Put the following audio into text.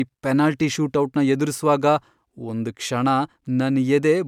penalty ಶೂಟೌಟ್ನ ಎದುರಿಸ್ವಾಗ ಒಂದ್ ಕ್ಷಣ ನನ್ ಎದೆ